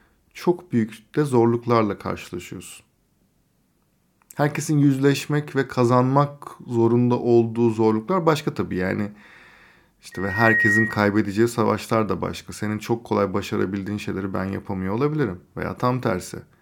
çok büyük de zorluklarla karşılaşıyorsun. Herkesin yüzleşmek ve kazanmak zorunda olduğu zorluklar başka tabii yani. işte ve herkesin kaybedeceği savaşlar da başka. Senin çok kolay başarabildiğin şeyleri ben yapamıyor olabilirim veya tam tersi